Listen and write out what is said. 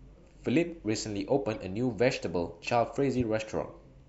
Felipe recently opened A New Vegetable Jalfrezi Restaurant